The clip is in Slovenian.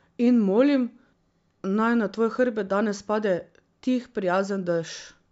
In molim, naj na tvoj hrbet danes pade tih prijazen dež.